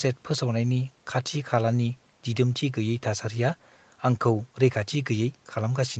फोसावनायनि खाथि-खालानि दिदोमथि गैयै थासारिआ आंखौ रैखाथि गैयै खालामगासिनो